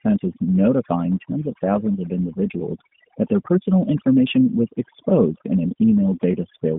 Defense is notifying tens of thousands of individuals that their personal information was exposed in an email data spill